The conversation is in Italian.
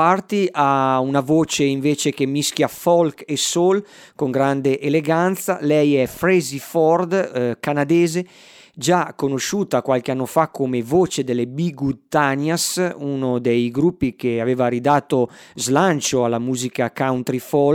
Party ha una voce invece che mischia folk e soul con grande eleganza. Lei è Frazee Ford, eh, canadese, già conosciuta qualche anno fa come voce delle Big Tanias, uno dei gruppi che aveva ridato slancio alla musica country folk